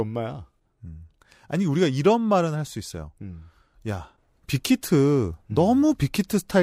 엄마야. 음. 아니 우리가 이런 말은 할 수 있어요. 음. 야 빅히트 음. 너무 빅히트 스타일